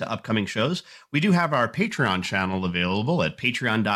to upcoming shows. We do have our Patreon channel available at patreon.com